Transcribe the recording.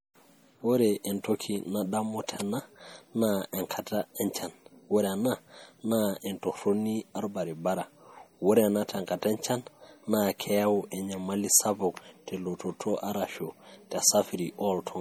ore entoki nadamu tena naa enkta enchan, ore ena naa entoroni orbaribara, ore ena tenkata enchan naa keyau enyamali sapuk telototo arashu tesafi ooltunganak,